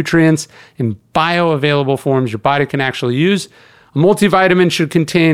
nutrients in bioavailable forms your body can actually use. A multivitamin should contain